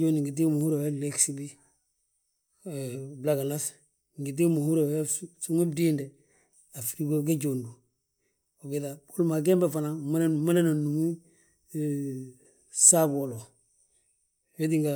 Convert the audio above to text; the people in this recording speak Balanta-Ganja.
jondi ngi tíw ma huí yaa wi yaa glee gsibi, blaganaŧ ngi tíw ma húri yaa wi yaa suŋin bdiinde a frigo ge jóodu. Ubiiŧa boli mo a gembe, fana gmadana númu, hee saagu wolo. Wee tínga,